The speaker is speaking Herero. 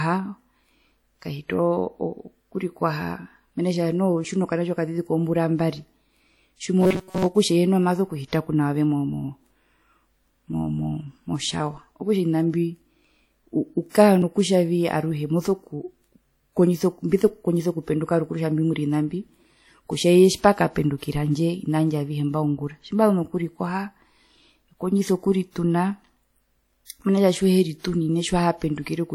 ekahita okurikoha mena rokutja noho tjiuno kanatje okatiti kozombura mbari tjimorikoho, okutja eye noho maso kuhita kunaove mo mo motjawa okutja ovina mbi ukaa nokutjavii aruhe moso kuu kondjisa okupenduka rukuru kutja mbiungure ovina mbi kutja eye pakapendukira tjandje ovina vyandje avihe mbaungura. Tjimbazu nokurikoha mbikondjisa okurituna mena rokutja tjiuheri tunine tjiuhapendukire